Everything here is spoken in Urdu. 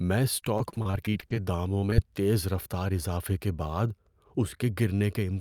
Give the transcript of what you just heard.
میں اسٹاک مارکیٹ کے داموں میں تیز رفتار اضافے کے بعد اس کے گرنے کے